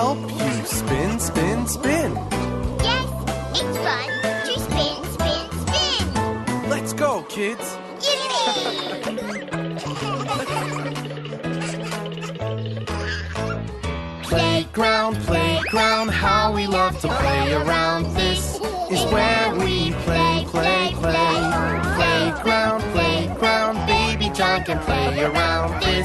you spin, spin, spin. Yes, it's fun to spin, spin, spin. Let's go, kids. playground, playground, how we love to play around. This is where we play, play, play. Playground, playground, baby John can play around. This